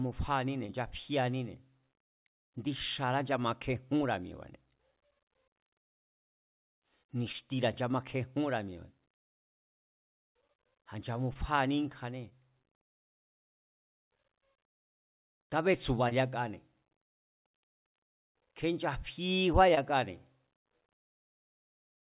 nchamufaaní nchafíaníne̱, ndí xará nchamakjejúnra̱ mi̱e̱ba̱ne̱, ni̱xtira̱ nchamakjejúnra̱ mi̱e̱ba̱ne̱, a̱ nchamufáaní íinkjanée̱, kabétsu̱ba̱ yakane̱ kjé nchafííkjúán yakane̱.